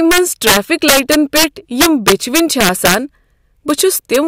منز ٹتیفک لایٹن پیٹھ یم بیچھوٕنۍ چھ آسان، بہ چھُس تم